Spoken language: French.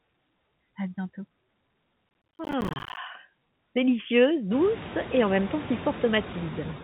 À bientôt. Ah, délicieuse, douce et en même temps si forte Mathilde.